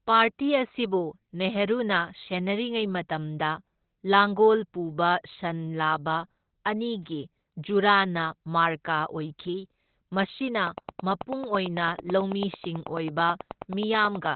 party ꯑꯁꯤꯕꯨ ꯅꯦꯍꯔꯨꯅ ꯁꯦꯟꯅꯔꯤꯉꯩ ꯃꯇꯝꯗ ꯂꯥꯡꯒꯣꯜ ꯄꯨꯕ ꯁꯟ ꯂꯥꯕ ꯑꯅꯤꯒꯤ ꯖꯨꯔꯥꯅ ꯃꯥꯔꯀꯥ ꯑꯣꯏꯈꯤ, ꯃꯁꯤꯅ ꯃꯄꯨꯡ ꯑꯣꯏꯅ ꯂꯧꯃꯤꯁꯤꯡ ꯑꯣꯏꯕ ꯃꯤꯌꯥꯝꯒ